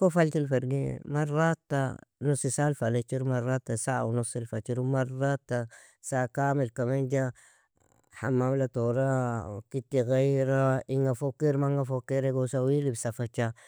faltil fergi marata, nusi saal falechir marata, saa u nosil fachiru marata, saa kamilka menja, hammamla tora, kiti ghaira, inga fokir, manga fokir igosa ui libsa facha,